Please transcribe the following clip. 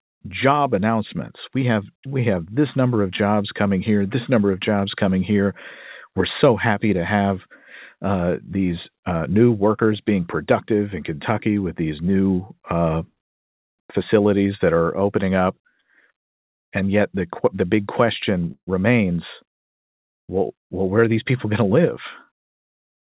job announcements. We have we have this number of jobs coming here, this number of jobs coming here. We're so happy to have uh, these uh, new workers being productive in Kentucky with these new uh, facilities that are opening up. And yet the the big question remains: Well, well, where are these people going to live?